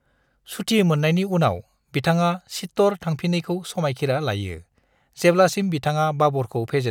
सुथि मोननायनि उनाव, बिथाङा चित्तौड़ थांफिनैनि समायखिरा लायो, जेब्लासिम बिथाङा बाबरखौ